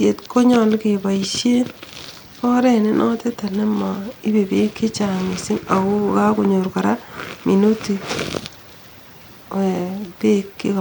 ko koboishen konyor minutik